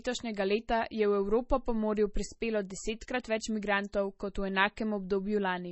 letošnjega leta je v Evropo po morju prispelo desetkrat več migrantov kot v enakem obdobju lani.